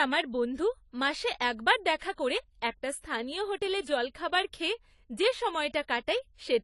আমার বন্ধু মাসে একবার দেখা করে একটা স্থানীয় হোটেলে জলখাবার খেয়ে যে সময়টা কাটাই সেটা